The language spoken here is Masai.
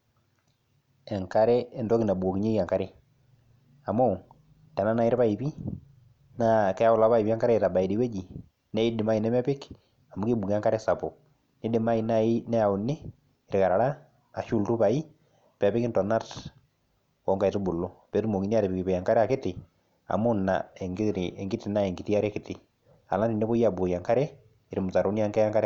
neingoruni ewueji nepiki enkare amutenaa naaji irpaipi naa Keya enkare aitabaya nedimayu nemepik naa kimin enkare sapuk neaku keyieu neyauni irkarara aashu irpaipi pee epiki ntonat oo nkaitubulu pee ejing enkare kiti alang tenebukokini enkare amu keibukori enkare